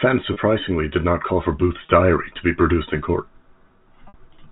defense surprisingly did not call for Booth's diary to be produced in court.